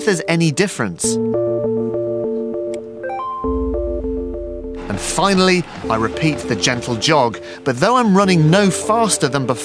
if there's any difference. And finally, I repeat the gentle jog, but though I'm running no faster than